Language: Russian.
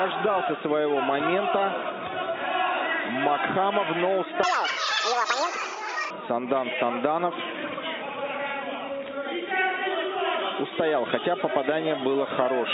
дождался своего момента. Макхамов, но устоял его оппонент Сандан Санданов. Устоял, хотя попадание было хорошее.